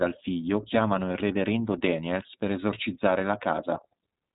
dal figlio chiamano il reverendo Daniels per esorcizzare la casa.